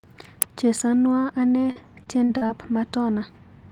Chesanwon anee tyendap matona